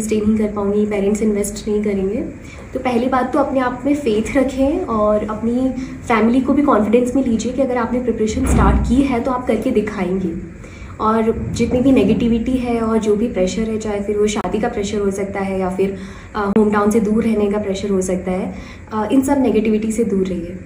stay नहीं कर पाऊँगी पेरेंट्स इन्वेस्ट नहीं करेंगे तो पहली बात तो अपने आप में फेथ रखें और अपनी फैमिली को भी कॉन्फिडेंस में लीजिए कि अगर आपने प्रिपरेशन स्टार्ट की है तो आप करके दिखाएंगे और जितनी भी नेगेटिविटी है और जो भी प्रेशर है चाहे फिर वो शादी का प्रेशर हो सकता है या फिर होम टाउन से दूर रहने का प्रेशर हो सकता है इन सब नेगेटिविटी से दूर रहिए